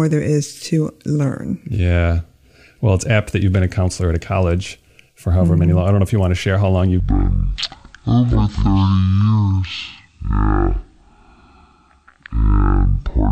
there is to learn. Yeah. Well, it's apt that you've been a counselor at a college for however mm-hmm. many long. I don't know if you want to share how long you've been over helping. 30 years. Yeah. And part